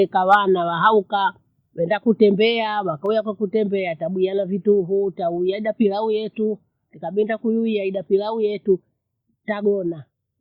seka wana wahaukaa, kwenda kutembea, wakoya wako kutembea tabuyala vitovuta. Uyada pilau yetu nikabinda kuyu yaida pilau yetu tagona.